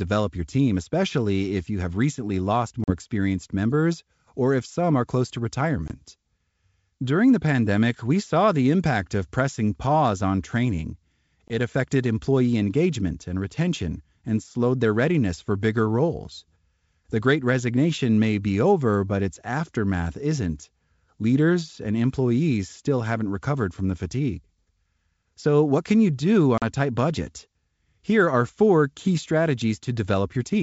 develop your team, especially if you have recently lost more experienced members or if some are close to retirement. During the pandemic, we saw the impact of pressing pause on training. It affected employee engagement and retention and slowed their readiness for bigger roles. The great resignation may be over, but its aftermath isn't. Leaders and employees still haven't recovered from the fatigue. So, what can you do on a tight budget? Here are four key strategies to develop your team.